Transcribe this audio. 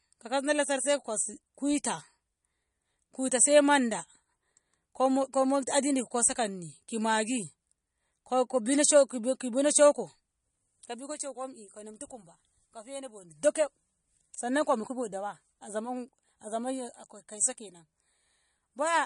ko kasno lasar saiko kas kuita, kuita se Manda komo komoi ta adadi yo ko kasa kanni ki Maggi ko ko bine shoko ko buko shokom ko namtu kumba ko he boni deke'b sannan ko moki bo dawa azaman azaman yo kauso kenan baya